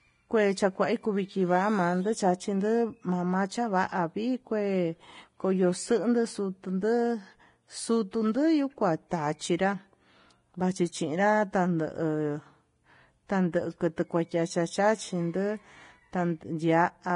kue chakua kukuite nama ma'a duchachi nduu mamachava vii kué, koyoxondo xundu no'o xutunduunuu kua kuachinrá vachin chinra tando'ó tandu kuacha chachachí nduu tanya'a